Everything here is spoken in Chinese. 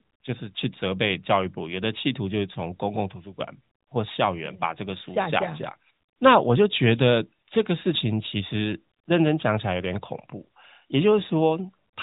就是去责备教育部，有的企图就是从公共图书馆或校园把这个书下架，那我就觉得这个事情其实认真讲起来有点恐怖，也就是说。